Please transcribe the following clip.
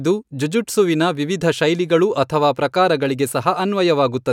ಇದು ಜುಜುಟ್ಸುವಿನ ವಿವಿಧ ಶೈಲಿಗಳು ಅಥವಾ ಪ್ರಕಾರಗಳಿಗೆ ಸಹ ಅನ್ವಯವಾಗುತ್ತದೆ.